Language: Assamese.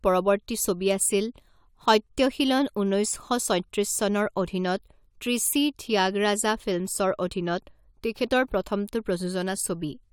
পৰৱৰ্তী ছবি আছিল সত্যশীলন ঊনৈছ শ ছয়ত্ৰিছ চনৰ অধীনত ট্ৰিচি থিয়াগৰাজা ফিল্মছৰ অধীনত তেখেতৰ প্ৰথমটো প্ৰযোজনা ছবি।